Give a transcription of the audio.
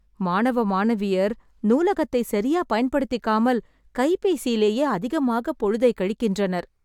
மாணவ மாணவியர் நூலகத்தை சரியா பயன்படுத்திக்காமல் கைபேசியிலேயே அதிகமாக பொழுதைக் கழிக்கின்றனர்.